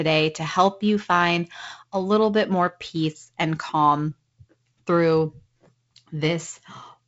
today to help you find a little bit more peace and calm through this